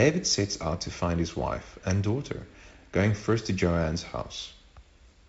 David sets out to find his wife and daughter, going first to Joanne's house.